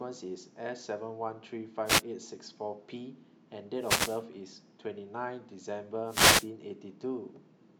IS S seven one three five eight six four P and Date of birth IS twenty nine December nineteen eighty two